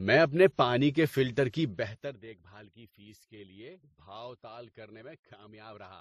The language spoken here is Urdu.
میں اپنے پانی کے فلٹر کی بہتر دیکھ بھال کی فیس کے لیے بھاؤ تال کرنے میں کامیاب رہا۔